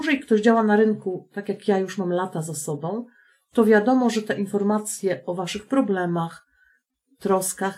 dłużej ktoś działa na rynku, tak jak ja już mam lata za sobą, to wiadomo, że te informacje o waszych problemach, troskach